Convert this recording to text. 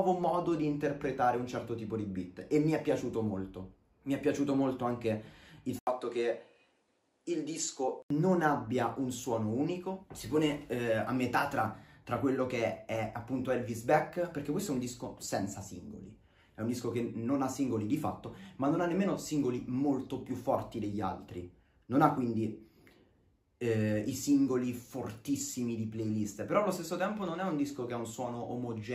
modo di interpretare un certo tipo di beat e mi è piaciuto molto. Mi è piaciuto molto anche il fatto che il disco non abbia un suono unico, si pone eh, a metà tra tra quello che è appunto Elvis Beck, perché questo è un disco senza singoli. È un disco che non ha singoli di fatto, ma non ha nemmeno singoli molto più forti degli altri. Non ha quindi eh, i singoli fortissimi di playlist, però allo stesso tempo non è un disco che ha un suono